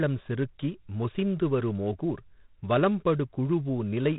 செருக்கி மொசிந்துவரு மோகூர் வலம்படு குழூஉநிலை